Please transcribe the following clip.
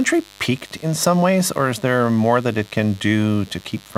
country peaked in some ways, or is there more that it can do to keep